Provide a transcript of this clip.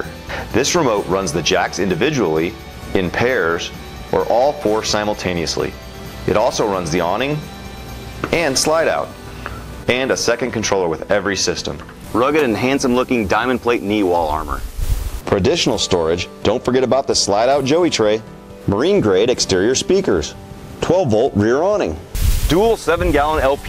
This remote runs the jacks individually, in pairs, or all four simultaneously. It also runs the awning and slide out, and a second controller with every system. Rugged and handsome looking diamond plate knee wall armor. For additional storage, don't forget about the slide out Joey tray, marine grade exterior speakers, 12 volt rear awning. Dual 7 gallon LP